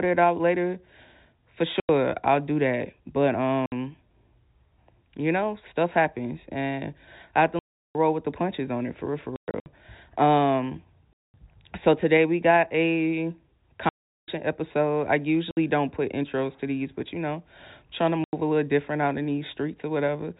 it out later, for sure, I'll do that. But um you know, stuff happens, and I have to roll with the punches on it for real, for real. Um, so today we got a compilation episode. I usually don't put intros to these, but you know, I'm trying to move a little different out in these streets or whatever.